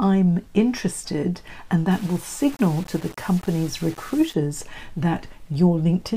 I'm interested, and that will signal to the company's recruiters that your LinkedIn